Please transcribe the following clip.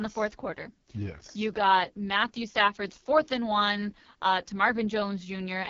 the fourth quarter. Yes. You got Matthew Stafford's fourth and one uh, to Marvin Jones Jr.,